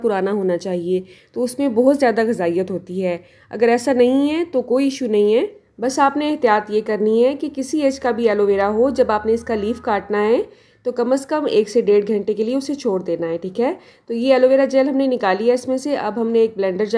पुराना होना चाहिए तो उसमें बहुत ज़्यादा गजाइत होती है अगर ऐसा नहीं है तो कोई इशू नहीं है बस आपने एहतियात ये करनी है कि किसी एज का भी एलोवेरा हो जब आपने इसका लीफ काटना है तो कम से कम एक से डेढ़ घंटे के लिए उसे छोड़ देना है ठीक है तो ये एलोवेरा जेल हमने निकाली है इसमें से अब हमने एक ब्लेंडर